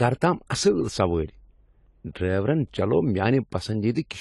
گھرٕ تام اصل سوٲرۍ۔ ڈرائیورن چلٲو میانہِ پسندیدٕ